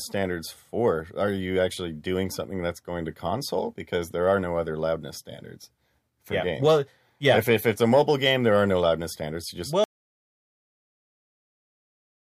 standards for? Are you actually doing something that's going to console? Because there are no other loudness standards for yeah. games. Well, yeah. If, if it's a mobile game, there are no loudness standards. You just well,